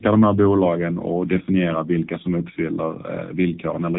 de här bolagen och definierar vilka som uppfyller eh, villkoren eller